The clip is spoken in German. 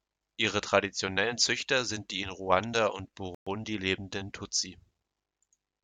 Ihre traditionellen Züchter sind die in Ruanda und Burundi lebenden Tutsi.